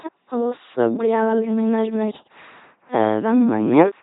Og så blir jeg veldig mye nærmere vennene min.